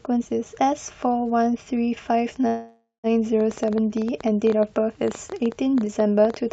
Sequence is S four one three five nine zero seven D and date of birth is eighteen December two thousand and seven